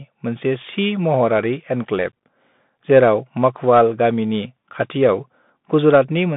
मोनसे सि महरारि एन्क्लेव, जेराव मघवाल गामिनि खाथियाव गुजरातनि